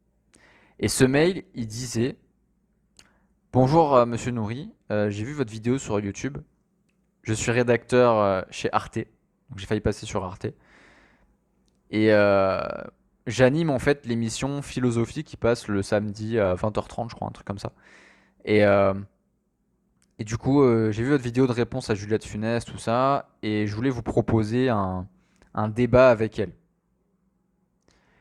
Et ce mail, il disait Bonjour, euh, monsieur Nourri, euh, j'ai vu votre vidéo sur YouTube. Je suis rédacteur euh, chez Arte. Donc j'ai failli passer sur Arte. Et euh, j'anime en fait l'émission Philosophie qui passe le samedi à 20h30, je crois, un truc comme ça. Et, euh, et du coup, j'ai vu votre vidéo de réponse à Juliette Funès, tout ça, et je voulais vous proposer un, débat avec elle.